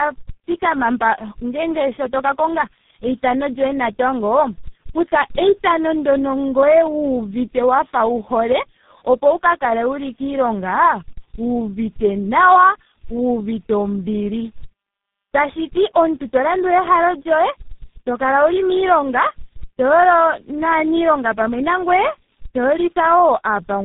thikama mpa- ngele to to ka konga eithano lyoye natango. kutha eithano ndyoka ngoye wuuvite ngoye wafa wu hole opo wu ka kale wuli kiilonga wuuvite nawa. wuuvite ombili. tashiti omuntu to landula ehalo lyoye. to kala wuli miilonga. to yolo pamwe naanilonga pamwe nangoye. to yolitha wo aapangwa